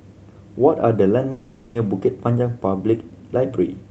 what are the landmarks Bukit Panjang Public Library